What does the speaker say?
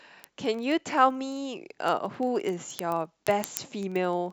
can you tell me uh who is your best female